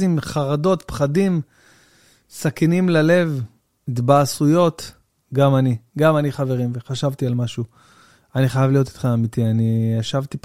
חרדות, פחדים, סכינים ללב, התבאסויות. גם אני, גם אני חברים, וחשבתי על משהו. אני חייב להיות איתך אמיתי, אני ישבתי פה